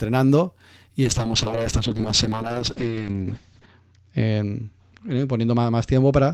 entrenando y estamos ahora estas últimas semanas en, eh, poniendo más, tiempo para